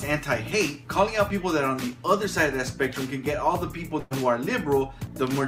anti-hate, calling out people that are on the other side of that spectrum can get all the people that who are liberal, the